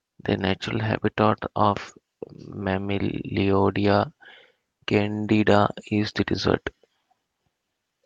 The natural habitat of "Mammilloydia candida" is the desert.